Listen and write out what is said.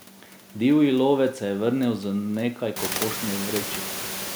Divji lovec se je vrnil z nekaj kokošmi v vreči.